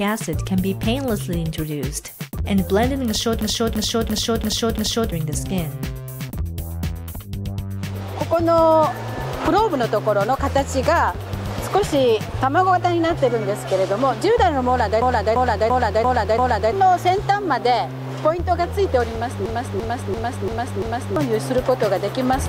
acid can be painlessly introduced and blended in a short injuring the skin. ここのプローブのところの形が少し卵型になってるんですけれども従来のモーラーはだいの先端までポイントがついておりますの導入することができます